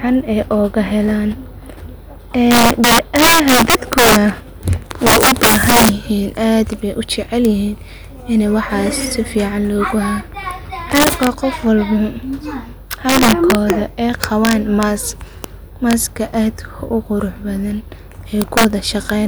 oga helan, ee dadkuna wey u bahan yihin aad be ujecelyihin in waxas sifican loguha, tedha kale qarkodha ee qawan mask, maska aadka u qurux badan ee kuwadha